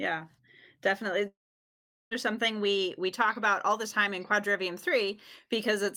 yeah definitely are something we we talk about all the time in quadrivium 3 because it's